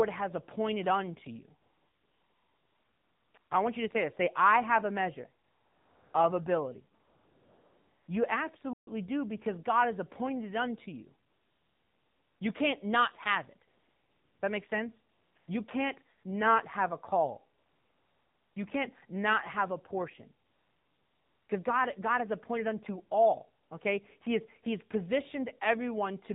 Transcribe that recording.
has appointed unto you. I want you to say this say, I have a measure of ability. You absolutely do because God has appointed it unto you. You can't not have it. Does that make sense? You can't not have a call. You can't not have a portion. Because God, God has appointed unto all okay he is he is positioned everyone to